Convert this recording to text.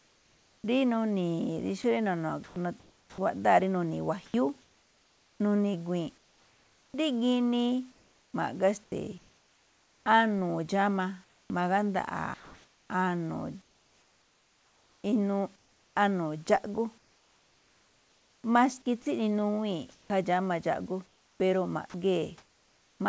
rí nuni̱i̱ xó rí guaꞌdáa̱ rí nuni̱i̱ wajiúú, nu̱ni̱guii̱nꞌ. Rí ginii ma̱ꞌga stee anu̱u̱ dxáma, ma̱gánda̱ꞌa̱a̱ inuu anu̱u̱ dxáꞌgú, maske tsíꞌne nuwii̱nꞌ ikhaa dxáma dxáꞌgú, pero ma̱ꞌgee̱